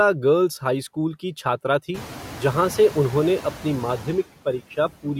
girls high school की छात्रा थी जहाँ से उन्होंने अपनी माध्यमिक परीक्षा पूरी